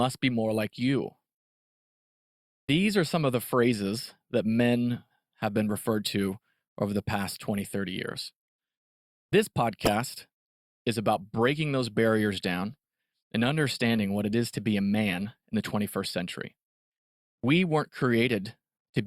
must be more like you. These are some of the phrases that men have been referred to over the past 20, 30 years. This podcast is about breaking those barriers down and understanding what it is to be a man in the 21st century. We weren't created to